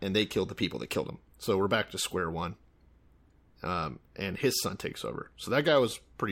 and they killed the people that killed him. So we're back to square one. Um, and his son takes over. So that guy was pretty